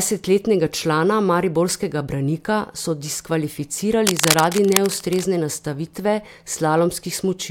Triindvajsetletnega člana mariborskega Branika so diskvalificirali zaradi neustrezne nastavitve slalomskih smuči.